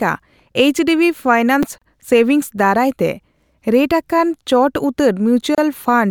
HDB finance services ᱫᱟᱨᱟᱭ ᱛᱮ ᱨᱮᱴᱟᱠᱟᱱ ᱪᱚᱴ ᱩᱛᱟᱹᱨ ᱢᱤᱩᱪᱩᱣᱟᱞ ᱯᱷᱟᱱᱰ